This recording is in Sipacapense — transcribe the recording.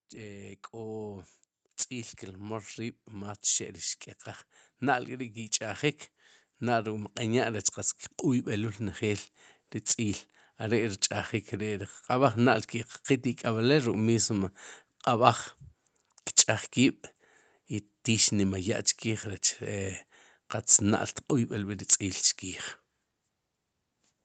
che k'o tz'iil ki rmol riib'mas txe'ri xk'eqaj na'l kri'ki'ch'ajik na'l ruk'mq'en ya'rech kq'uyb'elul njeel ri tz'iil are rch'ajik ri ri qq'ab'aj na'l ke'q qqiit ik'eb'elil ruk'mismo q'ab'aj kch'aj kiib' i ktiix nima ya'chikiij reche e qatz na'l tq'uyb'elb'ik ri tz'iil chkiij.